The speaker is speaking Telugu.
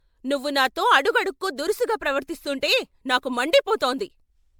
నువ్వు నాతో అడుగడుక్కు దురుసుగా ప్రవర్తిస్తుంటే నాకు మండిపోతోంది.